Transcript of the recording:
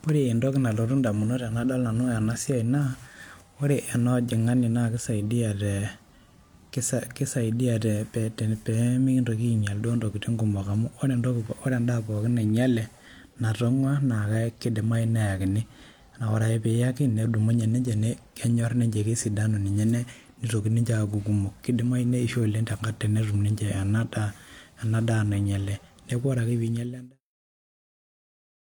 Ore entoki nalotu indamunot tenadol nanu ena siai naa ore ena ojong'ani naa keisaidia tee keisaidia peemikintoki ainyal duoo intokiting' kumok amu oree entoki pookin endaa pookin nainyale natong'ua naa keidimayu neakini aa ore ake piiyaki kedumunye ake nejo kenyorr ninche kesidanu ninye neitoki aaku kumok keidimayu neisho oleng' tenetum ninche ena daa nainyale neeku ore ake piinyala endaa nikiyaa ene wei neeku